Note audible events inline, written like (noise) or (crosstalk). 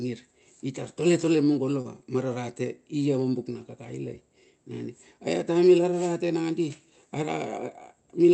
ngir itar toletole mungo la ma rarate ia ma book na kakailai ataem a (hesitation) mila